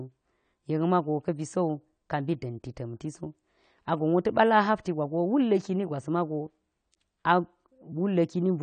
to gumago ka̱ biso so ka̱ mbi da̱nti tantiso a gonwo taba la hapti go wulla̱ kini gwas mago a wulta̱ kini